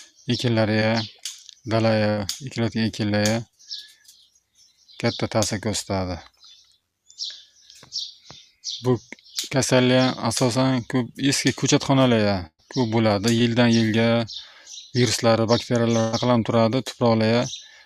ekinlariga dalaya ikkilatga ikkinlaya katta ta'sir ko'rsatadi bu kasallik asosan ko'p eski ko'chatxonalarda ko'p bo'ladi yildan yilga viruslari bakteriyalar saqlanib turadi tuproqlarda